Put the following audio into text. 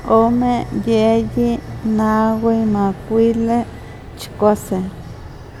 ome, yeyi, nawi, makuili, chikuaseh.